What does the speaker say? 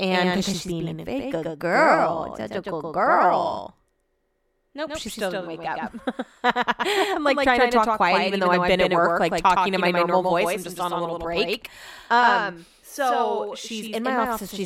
and because she's being a very good girl, such a good girl. Nope, she still didn't wake up. I'm like trying to talk quiet, even though I've been at work, like talking in my normal voice. I'm just on a little break. Um, so she's in my office and